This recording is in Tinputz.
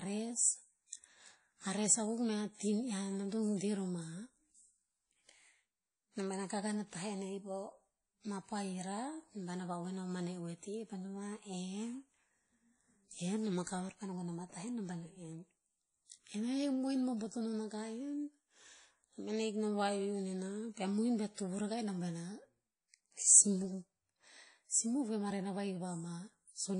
res. A res akuk mea tin ian nom to de ro mah. Nom paena kakan a tah en a i po, mah pa hirat. Nom paena vaoeh na o mane oete pa no mah pa en- en, nom a kavar paena gon ama tah en nom pah no en. En ahik, mohin bobotonon a kah en. Nom en ahik, nom vahiyo nena, pih a mohin ve a tovuh rakah, e nom paena simuk, simuk veh maren a vahiva ma sonin